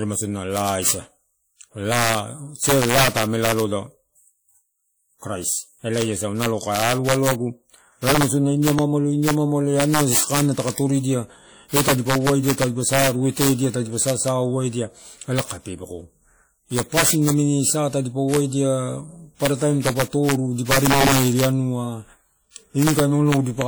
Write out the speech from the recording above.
sodina laai asa. Nalo kae arua egu rraremai sodiua ini amaamalo, iniamaamalo iya anua iya sakana taka toridia, eetadipa va edia tadipa saa arua etee adia, tadipa sasaua edia elai kaeka pepeko. Ia pasin nammini sah tadipa ua edia, papara taim taupa toruu dipa ari mamaere anua, ini kain onouu dipa